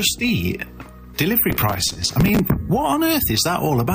Just Eat delivery prices. I mean, what on earth is that all